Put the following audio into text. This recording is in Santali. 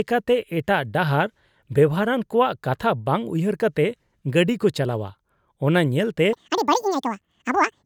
ᱞᱮᱠᱟᱛᱮ ᱮᱴᱟᱜ ᱰᱟᱦᱟᱨ ᱵᱮᱣᱦᱟᱨᱟᱱ ᱠᱚᱣᱟᱜ ᱠᱟᱛᱷᱟ ᱵᱟᱝ ᱩᱭᱦᱟᱹᱨ ᱠᱟᱛᱮ ᱜᱟᱹᱰᱤ ᱠᱚ ᱪᱟᱞᱟᱣᱟ ᱚᱱᱟ ᱧᱮᱞᱛᱮ ᱟᱹᱰᱤ ᱵᱟᱹᱲᱤᱡ ᱤᱧ ᱟᱹᱭᱠᱟᱹᱜᱼᱟ ᱾ ᱟᱵᱚᱣᱟᱜ